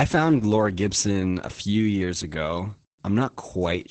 found Laura Gibson a few years ago. I'm not quite